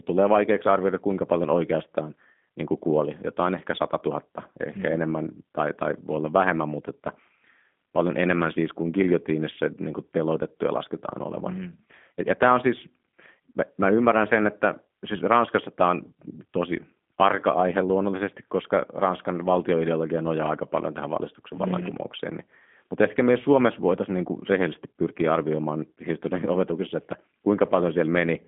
tulee vaikeaksi arvioida, kuinka paljon oikeastaan niin kuin kuoli. Jotain ehkä 100 000, ehkä mm. enemmän tai, tai voi olla vähemmän, mutta että paljon enemmän siis kuin giljotiinissa niin kuin teloitettuja lasketaan olevan. Mm. Ja, ja tämä on siis, mä, mä ymmärrän sen, että siis Ranskassa tämä on tosi arka aihe luonnollisesti, koska Ranskan valtioideologia nojaa aika paljon tähän valistuksen mm. vallankumoukseen, mm. niin mutta ehkä me Suomessa voitaisiin niinku rehellisesti pyrkiä arvioimaan historian opetuksessa, että kuinka paljon siellä meni.